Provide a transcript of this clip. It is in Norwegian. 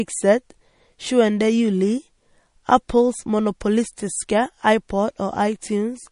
Spigseth 7. juli Apples monopolistiske iPod- og